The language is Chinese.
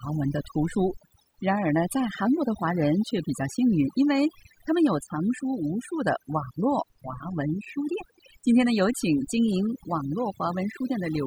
文的图书。然而呢，在韩国的华人却比较幸运，因为他们有藏书无数的网络华文书店。今天呢，有请经营网络华文书店的柳